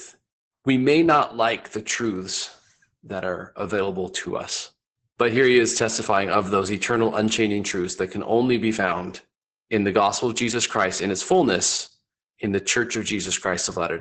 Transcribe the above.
we may not like the truths that are available to us. But here he is testifying of those eternal, unchanging truths that can only be found in the gospel of Jesus Christ in its fullness in the Church of Jesus Christ of Latter